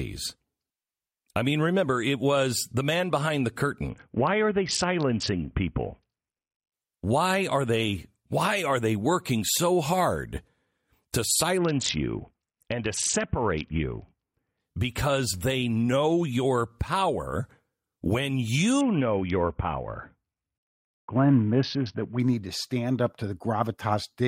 I mean, remember, it was the man behind the curtain. Why are they silencing people? Why are they, why are they working so hard to silence you and to separate you? Because they know your power when you know your power. Glenn misses that we need to stand up to the gravitas